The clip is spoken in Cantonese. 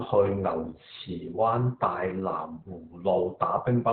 去牛池灣大藍湖路打乒乓